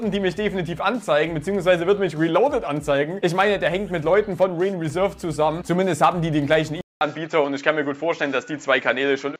die mich definitiv anzeigen, beziehungsweise würden mich Reloaded anzeigen. Ich meine, der hängt mit Leuten von Green Reserve zusammen. Zumindest haben die den gleichen E-Mail-Anbieter und ich kann mir gut vorstellen, dass die zwei Kanäle schon